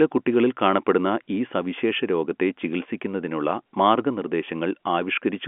കുട്ടികളിൽ കാണപ്പെടുന്ന ഈ സവിശേഷ രോഗത്തെ ചികിത്സിക്കുന്നതിനുള്ള മാർഗ്ഗനിർദ്ദേശങ്ങൾ